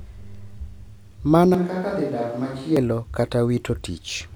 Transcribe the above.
Mana kaka dhi dak machielo kata wito tich,